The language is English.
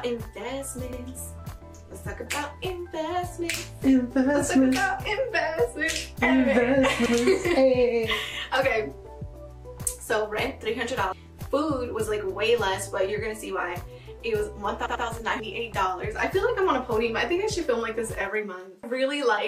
investments Let's talk about investments. Investments. Let's talk about investments. Investments. okay. So rent, $300, Food was like way less, but you're gonna see why. It was $1,998. I feel like I'm on a podium. I think I should film like this every month. really like